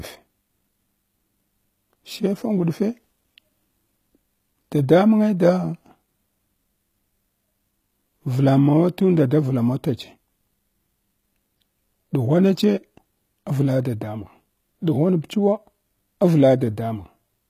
Shaifa nguɗfe dadamunge da vulamawa tunda da vulanawatache. Ɗughwanache, arla ladamung, ɗughwan chwovla dadamung